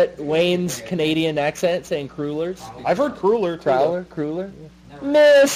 that Wayne's Canadian accent saying Crullers? I've heard Cruller. Crowler? Cruller? Mr.